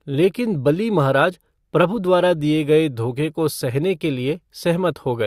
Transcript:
लेकिन बली महाराज प्रभु द्वारा दिए गए धोखे को सहने के लिए सहमत हो